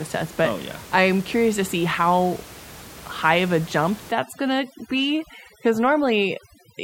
test, but oh, yeah. I'm curious to see how high of a jump that's going to be cuz normally